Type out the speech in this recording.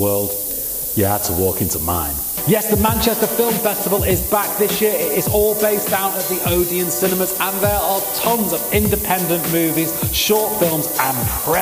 world, you had to walk into mine. Yes, the Manchester Film Festival is back this year. It is all based down at the Odeon Cinemas, and there are tons of independent movies, short films, and